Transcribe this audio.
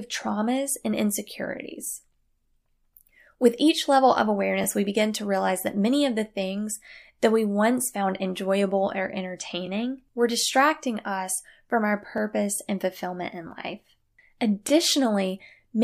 traumas and insecurities. With each level of awareness, we begin to realize that many of the things that we once found enjoyable or entertaining were distracting us from our purpose and fulfillment in life. Additionally,